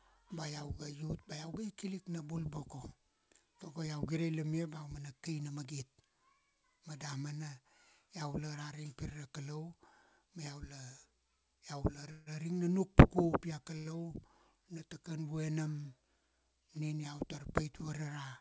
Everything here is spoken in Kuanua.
ba iau ga youth, ba iau ga ikilik na bul boko. Tago iau gireilam ia ba aumana kaina magit. Ma damana iau la raring pire ra Kalau, ma iaula, iaula raring na nukpuku pi a Kalauna takan vue nam nina iau tar pait varara